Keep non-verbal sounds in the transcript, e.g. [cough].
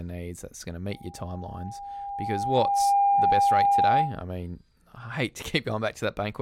needs, that's going to meet your timelines. Because what's the best rate today? I mean, I hate to [laughs] keep going back to that Bankwest,